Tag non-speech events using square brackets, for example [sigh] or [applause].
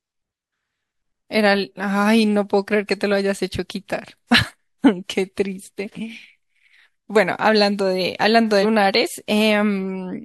Era, el- ay, no puedo creer que te lo hayas hecho quitar. [laughs] Qué triste. Bueno, hablando de, hablando de lunares, em,